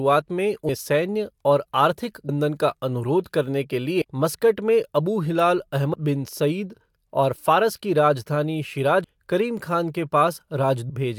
शुरुआत में सैन्य और आर्थिक गठबंधन का अनुरोध करने के लिए मस्कट में Abu Hilal Ahmad bin Said और फारस की राजधानी, शिराज करीम खान के पास राजदूत भेजे।